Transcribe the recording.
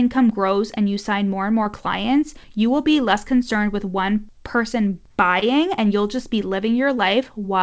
income grows and you sign more and more clients, you will be less concerned with one person buying and you'll just be living your life while